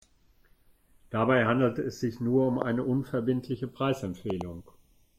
Dabei handelt es sich nur um eine unverbindliche Preisempfehlung.